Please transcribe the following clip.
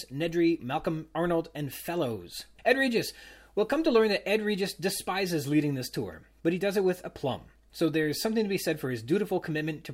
Nedry, Malcolm Arnold, and Fellows. Ed Regis. We'll come to learn that Ed Regis despises leading this tour, but he does it with aplomb. So there's something to be said for his dutiful commitment to